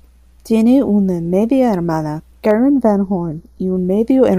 Tiene una media hermana, Karen Van Horne, y un medio